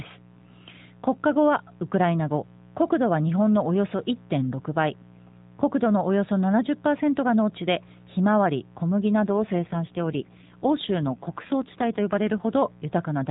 す。国家語はウクライナ語、国土は日本のおよそ1.6倍、国土のおよそ70%が農地で、ひまわり、小麦などを生産しており、欧州の穀倉地帯と呼ばれるほど豊かな